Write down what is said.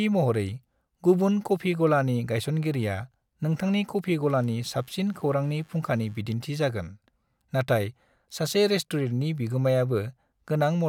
महरै, गुबुन कफि गलानि गायसनगिरिया नोथांनि कफि गलानि साबसिन खौरांनि फुंखानि बिदिन्थि जागोन, नाथाय सासे रेस्टुरेन्टनि बिगोमायाबो गोनां